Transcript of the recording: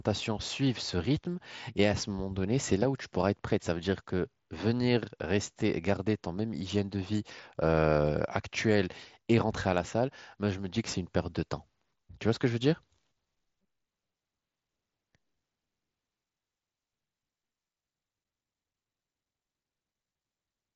alimentation suive ce rythme. Et à ce moment donné, c'est là où tu pourras être prête. Ça veut dire que venir rester, garder ton même hygiène de vie euh, actuelle et rentrer à la salle, moi je me dis que c'est une perte de temps. Tu vois ce que je veux dire?